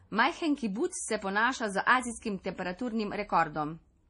Majhen kibuc se ponaša z azijskim temperaturnim rekordom.